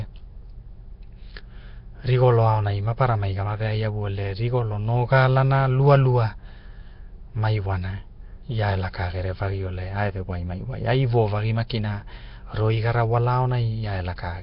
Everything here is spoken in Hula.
rigolo aonai maparamai gama ve ai iavu ole rigolo no gaalana lualua maiwana, ia e laka gere vagi ole a e ve wai mai wai ai vovagi makina, roi gara wala aonai ia e laka